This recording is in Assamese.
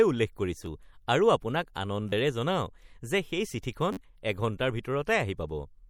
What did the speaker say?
উল্লেখ কৰিছো আৰু আপোনাক আনন্দেৰে জনাওঁ যে সেই চিঠিখন এঘণ্টাৰ ভিতৰতে আহি পাব (কুৰিয়াৰ)